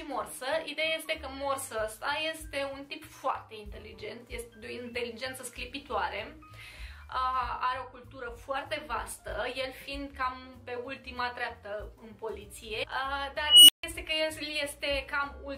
morsă. Ideea este că morsă ăsta este un tip foarte inteligent, este de o inteligență sclipitoare, are o cultură foarte vastă, el fiind cam pe ultima treaptă în poliție, dar este că el este cam